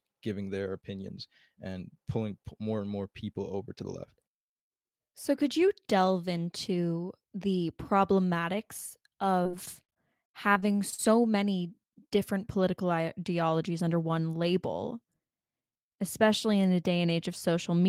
giving their opinions and pulling more and more people over to the left. So, could you delve into the problematics of having so many different political ideologies under one label especially in the day and age of social